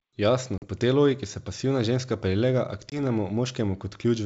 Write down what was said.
Jasno, po tej logiki se pasivna ženska prilega aktivnemu moškemu kot ključ